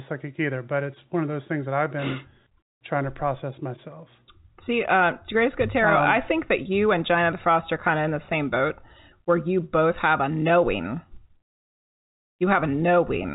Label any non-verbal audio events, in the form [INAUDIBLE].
psychic either but it's one of those things that i've been [COUGHS] trying to process myself see uh greatest good tarot um, i think that you and Gina the frost are kind of in the same boat where you both have a knowing you have a knowing